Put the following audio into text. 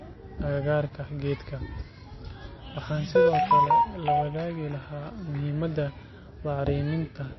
agagaarka geedka. Waxaan sidoo kale la wadaagi lahaa muhiimadda bacriminta